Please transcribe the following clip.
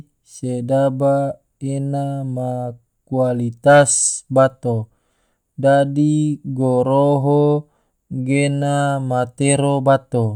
sedaba ena ma kualitas bato. dadi goroho gena matero bato.